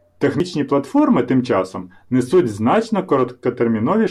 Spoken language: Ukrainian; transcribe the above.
Технологічні платформи, тим часом, несуть значно короткотерміновішу